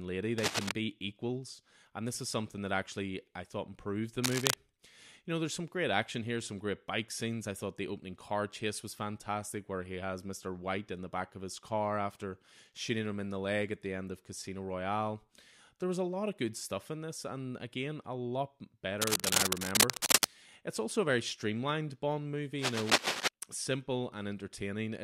lady. They can be equals, and this is something that actually I thought improved the movie. You know, there's some great action here, some great bike scenes. I thought the opening car chase was fantastic, where he has Mr. White in the back of his car after shooting him in the leg at the end of Casino Royale. There was a lot of good stuff in this, and again, a lot better than I remember. It's also a very streamlined Bond movie, you know, simple and entertaining.